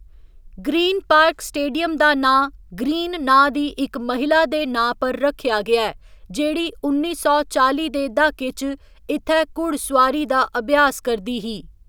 Green Park stadium दा नांऽ, Green नांऽ दी इक महिला दे नांऽ पर रक्खेआ गेआ ऐ जेह्‌‌ड़ी उन्नी सौ चाली दे द्हाके च इत्थै घुड़सोआरी दा अभ्यास करदी ही।